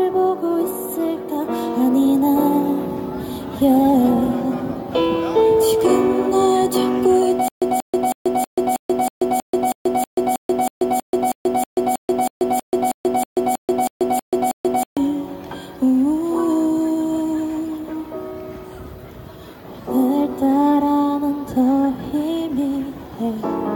보고 있을까 아니 나 yeah. 예. 지금 날 찾고 있진 따라는 더 희미해